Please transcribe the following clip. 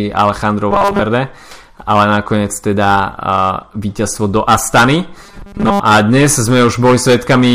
Alejandro Valverde, ale nakoniec teda uh, víťazstvo do Astany. No a dnes sme už boli svetkami